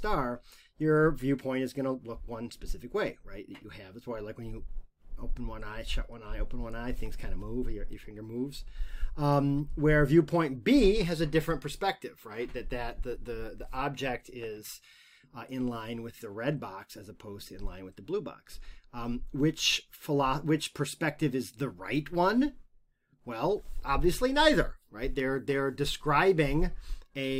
star, your viewpoint is going to look one specific way, right? That you have. That's why, like when you open one eye, shut one eye, open one eye, things kind of move, your, your finger moves. Um, where viewpoint B has a different perspective, right? That that the the, the object is uh, in line with the red box as opposed to in line with the blue box. Um, which philo- which perspective is the right one? Well, obviously neither, right? They're they're describing a